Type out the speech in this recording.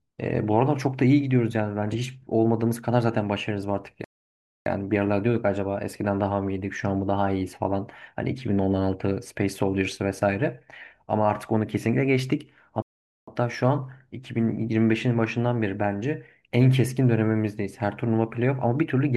E, bu aralar çok da iyi gidiyoruz yani. Bence hiç olmadığımız kadar zaten başarımız var artık. Yani bir aralar diyorduk acaba eskiden daha mı iyiydik, şu an mı daha iyiyiz falan. Hani 2016 Space Soldiers vesaire. Ama artık onu kesinlikle geçtik. Hatta şu an 2025'in başından beri bence en keskin dönemimizdeyiz. Her turnuva playoff ama bir türlü